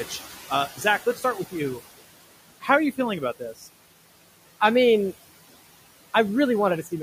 Uh, Zach, let's start with you. How are you feeling about this? I mean, I really wanted to see